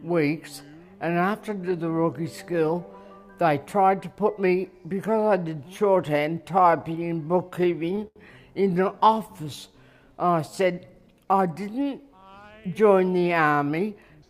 weeks, and after the rookie school, they tried to put me, because I did shorthand, typing, and bookkeeping, in the office. I said, I didn't join the army